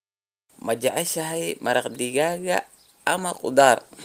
Ma jeceshahay maraq digaag ama khudaar?